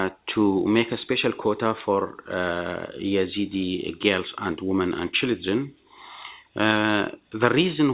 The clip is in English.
to make a special quota for uh, Yazidi girls and women and children. Uh, the reason